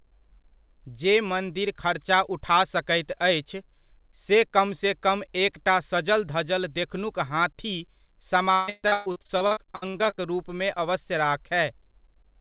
जे मन्दिर खर्चा उठा सकैत अछि, से कमसँ कम एकटा सजल धजल देखनुक हाथी सामान्यतया उत्सवक अङ्गक रूपमे अवश्य राखय।